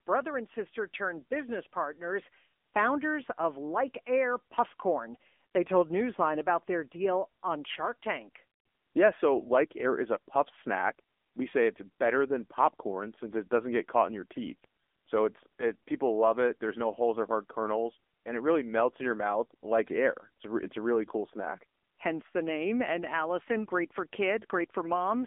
brother and sister turned business partners, founders of Like Air Puffcorn. They told Newsline about their deal on Shark Tank. Yeah, so Like Air is a puff snack. We say it's better than popcorn since it doesn't get caught in your teeth. So it's it, people love it. There's no holes or hard kernels, and it really melts in your mouth like air. It's a, it's a really cool snack. Hence the name. And Allison, great for kids, great for moms.